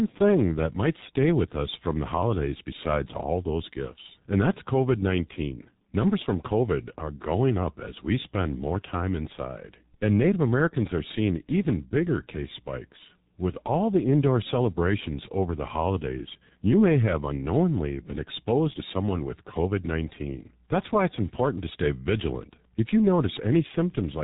thing that might stay with us from the holidays besides all those gifts, and that's COVID 19. Numbers from COVID are going up as we spend more time inside. And Native Americans are seeing even bigger case spikes. With all the indoor celebrations over the holidays, you may have unknowingly been exposed to someone with COVID 19. That's why it's important to stay vigilant. If you notice any symptoms